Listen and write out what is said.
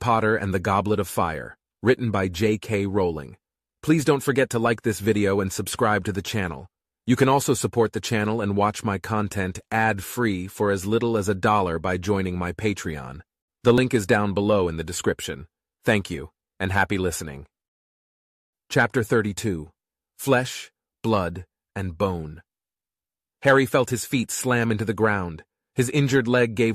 Potter and the Goblet of Fire, written by J.K. Rowling. Please don't forget to like this video and subscribe to the channel. You can also support the channel and watch my content ad-free for as little as a dollar by joining my Patreon. The link is down below in the description. Thank you, and happy listening. Chapter 32 Flesh, Blood, and Bone Harry felt his feet slam into the ground. His injured leg gave